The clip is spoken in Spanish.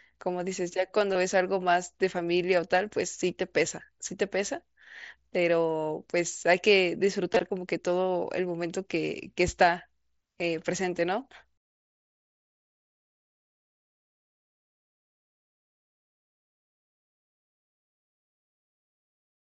como dices, ya cuando es algo más de familia o tal, pues sí te pesa, sí te pesa. pero pues hay que disfrutar como que todo el momento que, que está eh, presente, ¿no?